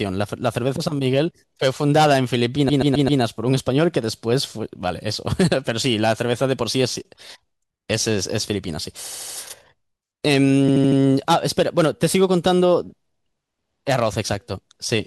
La, la cerveza San Miguel fue fundada en Filipinas por un español que después fue, vale, eso. Pero sí, la cerveza de por sí es, es, es, es filipina, sí. Em, ah, espera, bueno, te sigo contando Arroz, exacto. Sí.